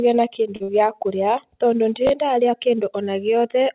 kũgĩa na kĩndũ gĩa kũrĩa tondũ ndirĩ ndarĩa kĩndũ ona gĩothe